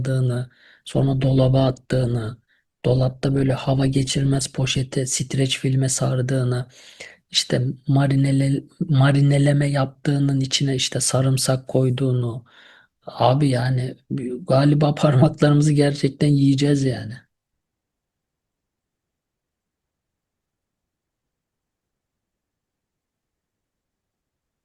sonra dolaba attığını, dolapta böyle hava geçirmez poşete, streç filme sardığını, işte marinele, marineleme yaptığının içine işte sarımsak koyduğunu. Abi yani galiba parmaklarımızı gerçekten yiyeceğiz yani.